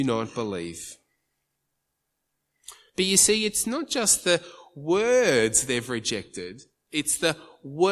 not believe. But you see, it's not just the words they've rejected; it's the